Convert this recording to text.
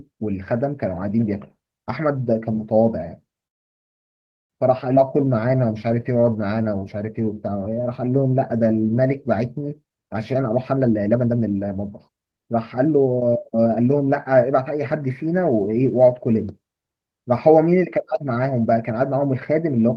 والخدم كانوا قاعدين بياكلوا احمد كان متواضع يعني فراح قالوا كل معانا ومش عارف ايه اقعد معانا ومش عارف ايه وبتاع راح قال لهم لا ده الملك بعتني عشان اروح عامله اللبن ده من المطبخ راح قال له آه، قال لهم لا ابعت اي حد فينا وايه واقعد كل يوم راح هو مين اللي كان قاعد معاهم بقى كان قاعد معاهم الخادم اللي هو